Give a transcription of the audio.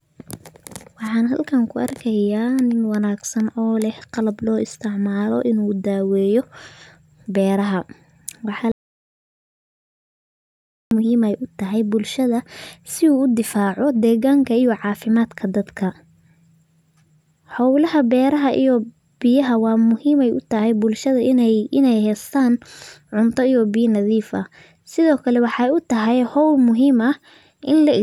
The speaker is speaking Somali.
Waxan halkan ku arkaya nin wanaagsan oo leh qalab loo isticmaalo inu daaweyo beeraha ,waxaa muhiim ay utahay bulshada si u udifaaco deegganka iyo caafimaadka dadka, howla beeraha iyo biyaha wa muhiim ayay utahay bulshada inay haystan cunto iyo biya nadiif ah, sidokale waxay utahay howl muhiim ah in la